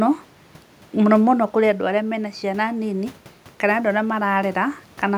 mũno mũno kurĩ andũ arĩa mena ciana nini, kana andũ arĩa mararera, kana